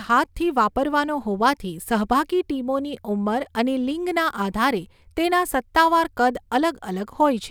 હાથથી વાપરવાનો હોવાથી, સહભાગી ટીમોની ઉંમર અને લિંગના આધારે તેના સત્તાવાર કદ અલગ અલગ હોય